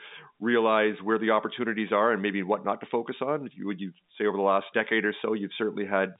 realize where the opportunities are and maybe what not to focus on. would you say over the last decade or so, you've certainly had